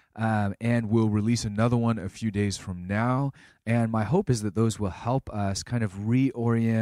Um, and we'll release another one a few days from now. And my hope is that those will help us kind of reorient,